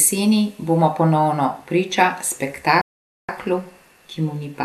Jeseni bomo ponovno priča spektaklu, ki mu ni